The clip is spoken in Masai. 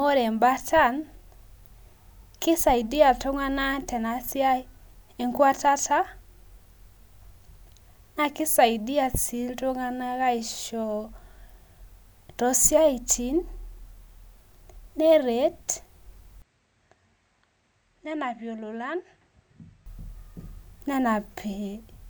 imbartan kisaidia ltunganak oleng tenasiai enkwatata na kisaidia si ltunganak aisho tosiatin neret nenapie lolan nenapie